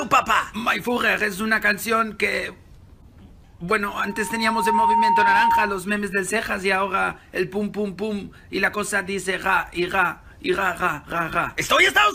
papá? My Fugger es una canción que... Bueno, antes teníamos el movimiento naranja, los memes de cejas y ahora el pum pum pum y la cosa dice ra y ra y ra ra ra ra. ¡Estoy estados